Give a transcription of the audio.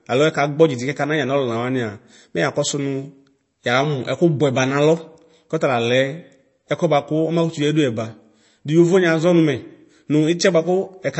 alo ɛkagbɔdzidi kɛkama yanɔ wania mɛ yakɔsʋ nʋ yamʋ ɛkʋ bʋɛba nalɔ kɔtalalɛ ɛkʋɛ bʋakʋ ɔmakʋtʋ yadʋyɛ ba dʋ yovo ni azɔ nʋ mɛ nitiɛ bʋakʋ ɛka